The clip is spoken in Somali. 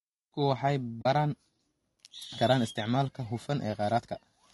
Dadku waxay baran karaan isticmaalka hufan ee kheyraadka.